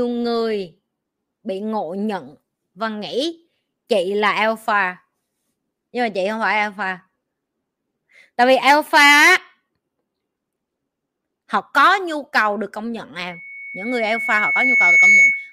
người bị ngộ nhận và nghĩ chị là alpha nhưng mà chị không phải alpha tại vì alpha họ có nhu cầu được công nhận em những người alpha họ có nhu cầu được công nhận